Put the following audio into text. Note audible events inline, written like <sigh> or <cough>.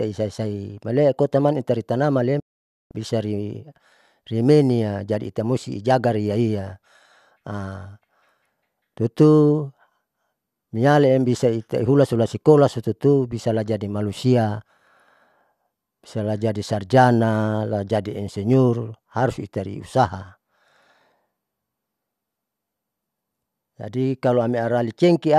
esaimalee kotamani ritanaman liem bisari usimenia jadi itamusti ijagari iaia <hesitation> tutu nialiem bisa nijaga hula sulasikola tutu bisalajadi malusia, bisalajadi sarjanalajadi insinyur harus itari usaha, jadi kalo alari cenkina